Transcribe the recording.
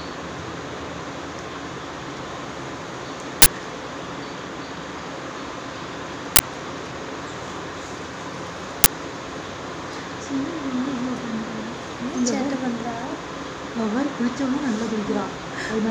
ചേട്ടൻ പണ്ടാ அவர் குளித்தவனும் நல்லா குளிக்கிறான் அது